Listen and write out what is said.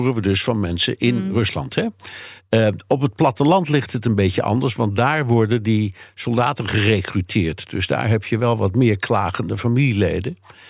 we dus van mensen in mm. Rusland. Hè? Eh, op het platteland ligt het een beetje anders, want daar worden die soldaten gerecruiteerd. Dus daar heb je wel wat meer klagende familieleden.